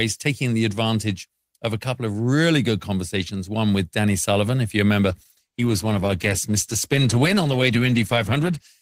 race, taking the advantage of a couple of really good conversations. One with Danny Sullivan, if you remember, he was one of our guests, Mr. Spin to Win, on the way to Indy 500.